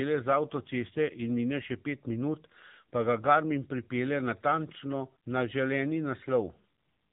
z avtoceste, in mine še pet minut, pa ga garmin pripelje natančno na želeni naslov.